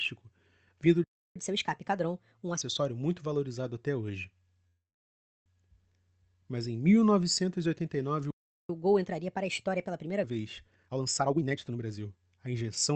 vindo de seu escape Cadron, um acessório muito valorizado até hoje. Mas em 1989 o Gol entraria para a história pela primeira vez, ao lançar algo inédito no Brasil, a injeção